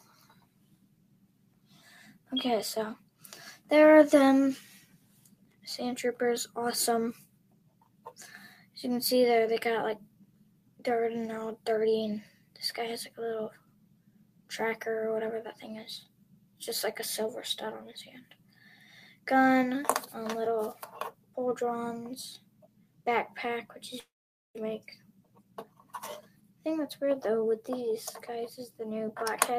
Okay, so there are them sandtroopers, awesome. As you can see there, they got like dirt and all dirty, and this guy has like a little tracker or whatever that thing is. It's just like a silver stud on his hand. Gun, a little Cauldrons, backpack, which is to make. The thing that's weird though with these guys is the new blackheads